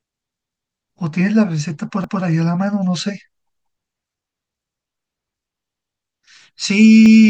¿O tienes la receta por ahí a la mano? No sé. Sí,